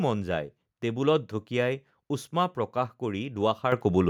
মন যায় টেবুলত ঢকিয়াই উষ্মা প্ৰকাশ কৰি দুআষাৰ ক'বলৈ